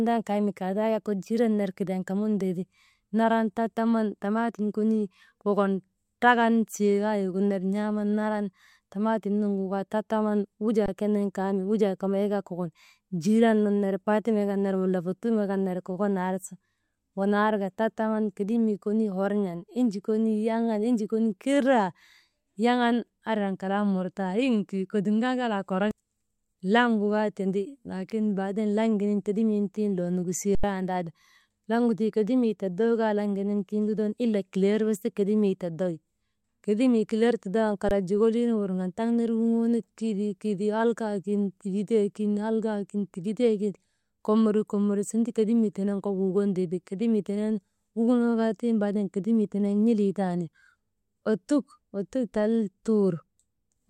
tindaanu kaami kaa taa kaa kok jiiran nun ner kidiyan kamun teeti, naran tataman tatamaatiŋ konii kokon traan siyeegaaye gin ner n̰aaman naran tamaaatim nun gu kaa tattaman wujaa kenen kaami, wujaa kambay nu kaa jiiran nun ner, Fatime kan ner, wala fatuma kan ner kokon si wanar ka tattamana kedemii koni hor n̰an enjii konii yaŋan enjii koni kiraa yaŋan ariyan kalaanu murtaahin kodun kaa ŋalaa koroŋte, Langu kaa tindi laakin tiŋ lan giniŋ kedimiinu tiŋ lan giniŋ kedimii nu looo nukuseerandaati, langu tii kedimi todow kaa langiniŋ luton ila kiler bes ti kedimii todowi, kedimii kiler todow waŋgu kalak jokolin wurŋan, taŋ ner wuŋoo kidi, kidi alka kin, tigidey kin alka kin wigide kin, komori, komori sun ti kedimii tenee nu kok wukon tee ti, kidimii tenen wukunoo kaa kedimii tenen tiŋ baaden n̰elii tan ottuk, ottuk tal tur,